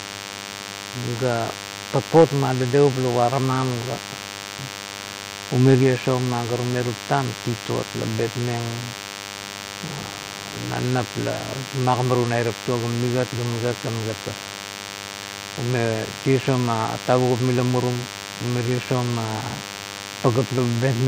ga papot ma dedeup la uramam ga ties ong ma ga tume tuptam ga bet meng na nap la migima rung na irap tuo ga migat ga migat kan. Ume ties ong ma tavugup mila nome ties ong ma tavugup mila marum ume ties ong ma pagap leba betmeng